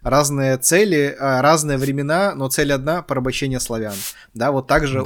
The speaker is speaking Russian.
разные цели, а, разные времена, но цель одна — порабощение славян. Да, вот так же